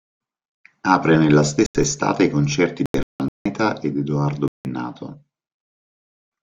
Apre nella stessa estate i concerti Meta ed Edoardo Bennato.